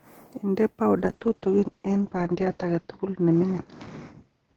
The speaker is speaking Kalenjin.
inde powder tutugin en bandiat age tugul ne mingin